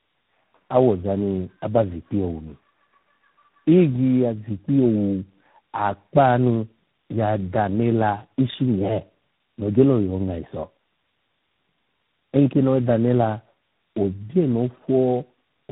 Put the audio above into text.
awoza ni aba zi ikpiye owu ni. Iyigyi ya zi ikpiye owu akpaha nu ya danu ela ishi nyeeni ogyolo yo nga iso. Nkini odanu ela obye no opwoje